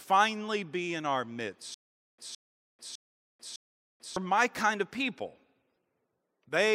finally be in our midst. are my kind of people. They